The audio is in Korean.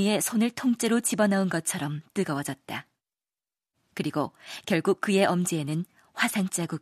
손을 통째로 집어넣은 것처럼 뜨거워졌다. 그리고 결국 그의 엄지에는 화산 자국이